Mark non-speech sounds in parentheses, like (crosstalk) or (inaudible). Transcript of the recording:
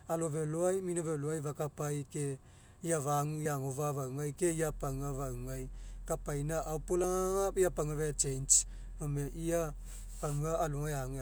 alo feloai mino feloai fakapai ke ia fagu ia agofa'a faugai ke ia pagua faugai kaina (unintelligible) aga ia a pagua alogai fe changei gome ia pagua alogai ague